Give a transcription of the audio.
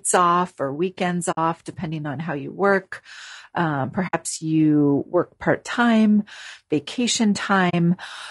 off or weekends off, depending on how you work. Um, perhaps you work part time, vacation time,